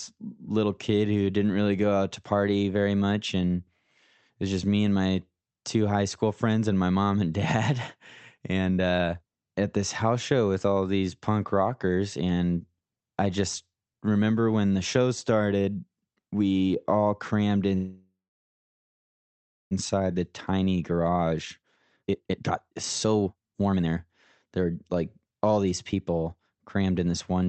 little kid who didn't really go out to party very much, and it was just me and my two high school friends and my mom and dad, and uh, at this house show with all these punk rockers, and I just remember when the show started, we all crammed inside the tiny garage. It it got so warm in there. There were like all these people crammed in this one